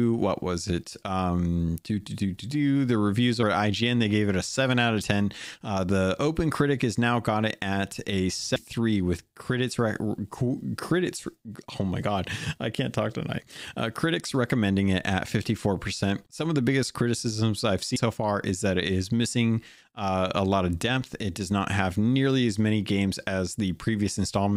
what was it? Um, do, do, do, do, the reviews over at IGN, they gave it a seven out of ten. Uh, the Open Critic has now got it at a seventy three with critics re- critics. Oh my god, I can't talk tonight. Uh, critics recommending it at fifty four percent. Some of the biggest criticisms I've seen so far is that it is missing uh, a lot of depth. It does not have nearly as many games as the previous installments